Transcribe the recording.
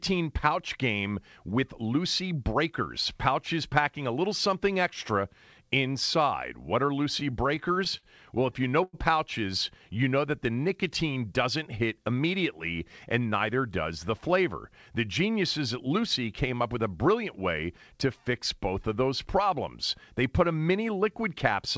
pouch game with Lucy Breakers. Pouches packing a little something extra inside. What are Lucy breakers? Well, if you know pouches, you know that the nicotine doesn't hit immediately, and neither does the flavor. The geniuses at Lucy came up with a brilliant way to fix both of those problems. They put a mini liquid capsule